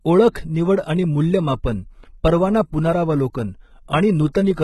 ओळख निवड आणि मूल्यमापन परवाना पुनरावलोकन आणि नूतनीकरण.